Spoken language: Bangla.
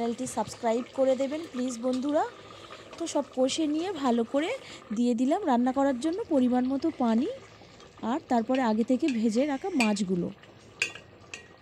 চ্যানেলটি সাবস্ক্রাইব করে দেবেন প্লিজ বন্ধুরা তো সব কষে নিয়ে ভালো করে দিয়ে দিলাম রান্না করার জন্য পরিমাণ মতো পানি আর তারপরে আগে থেকে ভেজে রাখা মাছগুলো